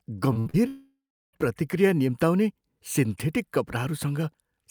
गम्भीर प्रतिक्रिया निम्त्याउने सिन्थेटिक कपडाहरूसँग